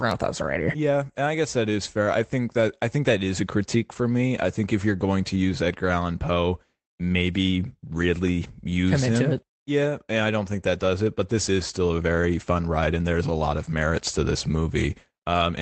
around with as a writer. Yeah, and I guess that is fair. I think that I think that is a critique for me. I think if you're going to use Edgar Allan Poe, maybe really use Commit him. Yeah, and I don't think that does it, but this is still a very fun ride, and there's a lot of merits to this movie. Um,